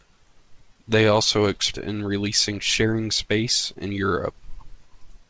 They also expressed in releasing "Sharing Space" in Europe.